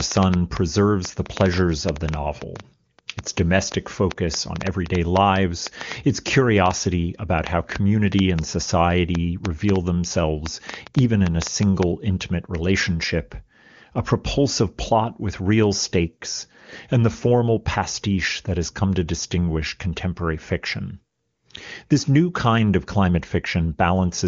Sun preserves the pleasures of the novel, its domestic focus on everyday lives, its curiosity about how community and society reveal themselves even in a single intimate relationship, a propulsive plot with real stakes, and the formal pastiche that has come to distinguish contemporary fiction. This new kind of climate fiction balances